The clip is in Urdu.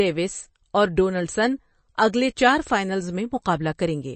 ڈیوس اور ڈونلڈسن اگلے چار فائنلز میں مقابلہ کریں گے۔